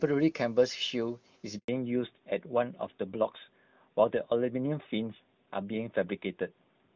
temporary canvas shield is being used at one of the blocks while the aluminium fins are being fabricated